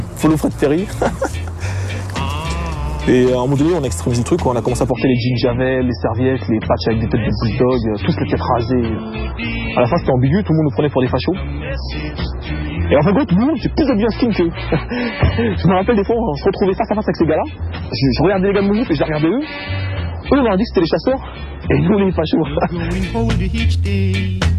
Follow Fred Perry. et en euh, un moment donné, on a extrémisé le truc. On a commencé à porter les jeans Javel, les serviettes, les patchs avec des têtes de bulldog, euh, tous les têtes rasées. À la fin, c'était ambigu, tout le monde nous prenait pour des fachos. Et en fin de compte, nous, on était plus de en skin qu'eux. je me rappelle des fois, on se retrouvait face à face avec ces gars-là. Je, regardais les gars de mon groupe et je les regardais eux. Eux, on leur a dit que c'était les chasseurs. Et nous, les fachos.